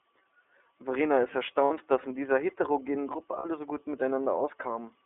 Verena ist erstaunt, dass in dieser heterogenen Gruppe alle so gut miteinander auskamen.